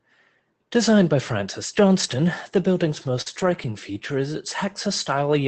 Designed by Francis Johnston, the building's most striking feature is its hexastyle